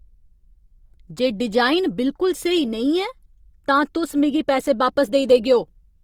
जे design बिलकुल स्हेई नेईं ऐ, तां तुस मिगी पैसे बापस देई देगेओ।